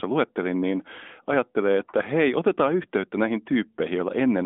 luettelin, niin ajattelee, että hei, otetaan yhteyttä näihin tyyppeihin, joilla ennen